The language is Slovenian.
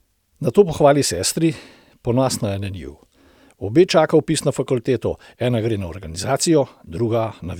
Nato pohvali sestri, ponosna je na njiju: "Obe čaka vpis na fakulteto, ena gre na organizacijo, druga na